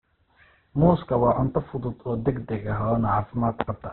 Muuska waa cunto fudud oo degdeg ah oo caafimaad qabta.